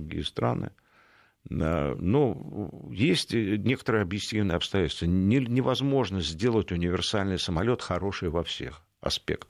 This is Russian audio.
другие страны. Э, Но ну, есть э, некоторые объективные обстоятельства. Невозможно сделать универсальный самолет хороший во всех аспектах.